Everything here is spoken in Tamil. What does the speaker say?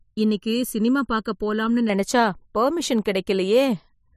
இன்னிக்கி சினிமா பாக்க போலாம்னு நினைச்சா பர்மிஷன் கிடைக்கலையே.